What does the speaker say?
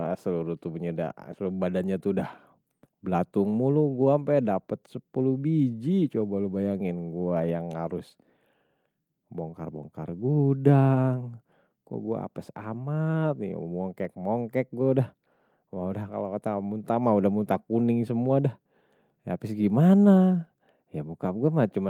asal. Badannya tuh udah belatung mulu, gue sampe dapet sepuluh biji. Coba lo bayangin, gue yang harus bongkar bongkar gudang. Kok gue apes amat nih, mongkek mongkek gue udah. Wah, udah kalo kata muntah, mah udah muntah kuning semua dah. Ya habis gimana ya bokap gue mah, cuman